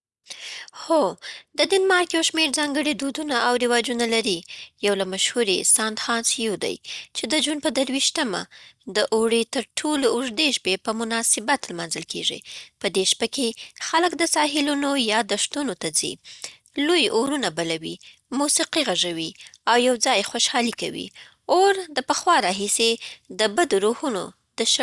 هو، د ډنمارک یو شمېر ځانګړي دودونه او رواجونه لري. یو له مشهورو یې سانټ هانس ایو دی، چې د جون په درويشتمه، د اوړي تر ټولو اوږدې شپې په مناسبت لمانځل کېږي. په دې شپه کې خلک د ساحلونو یا دښتو ته ځي، لوی اورونه بلوي، موسیقي غږوي، او یو ځای خوشحالۍ کوي. اور د پخوا راهیسې د بدو روحونو د